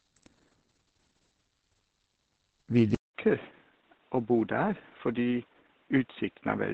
Vi liker å bo der fordi utsikten er